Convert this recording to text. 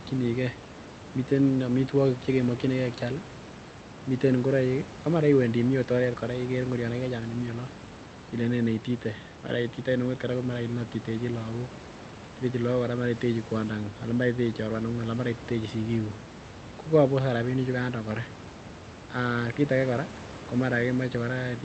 , miten amituakik chekemokinige kial ih , miten ingoraik anan imuche iwe baka oret komi ngoriet nekechamilenene itite, maraititoi Ile atitechi lakok anan maraititechi kwondong'ung kokabosak rabinik chugan kora komara iniite